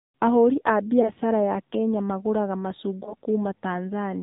Ahũri a mbiacara ya Kenya magũraga macungwa kuma Tanzania